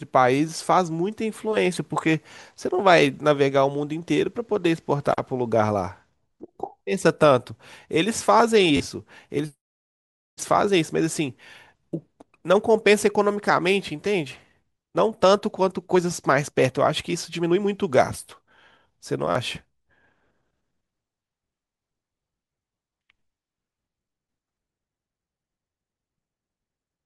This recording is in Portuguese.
países faz muita influência, porque você não vai navegar o mundo inteiro para poder exportar para o lugar lá. Não compensa tanto. Eles fazem isso, eles fazem isso, mas assim, o- não compensa economicamente, entende? Não tanto quanto coisas mais perto. Eu acho que isso diminui muito o gasto. Você não acha?